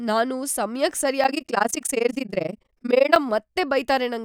ನಾನು ಸಮಯಕ್ ಸರ್ಯಾಗಿ ಕ್ಲಾಸಿಗ್ ಸೇರ್ದಿದ್ರೆ, ಮೇಡಂ ಮತ್ತೆ ಬೈತಾರೆ